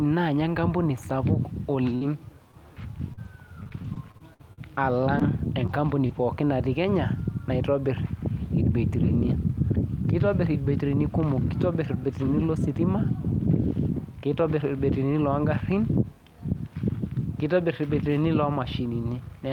na ninye enkampuni sapuk alang enkampuni pookin natii kenya naitobir irbetrini , kitobir irbetrini kumok kitobir irbetrini lositima nitobir longarin nitbir irbetrini longarin